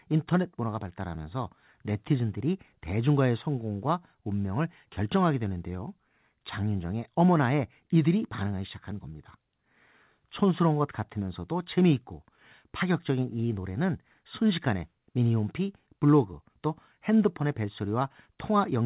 인터넷 문화가 발달하면서 네티즌들이 대중과의 성공과 운명을 결정하게 되는데요. 장윤정의 어머나에 이들이 반응하기 시작한 겁니다. 촌스러운 것 같으면서도 재미있고 파격적인 이 노래는 순식간에 미니홈피 블로그 또 핸드폰의 벨소리와 통화